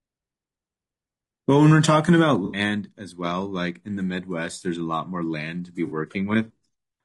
But when we're talking about land as well, like in the Midwest, there's a lot more land to be working with.